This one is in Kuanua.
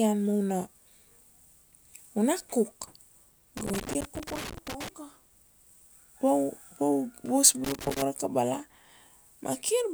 nian ma u na, u na cook. Go u tia cook vakuku ka, pa u vuas bulu pa go ra kabala, ma kir